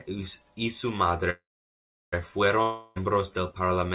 y su madre fueron miembros del Parlamento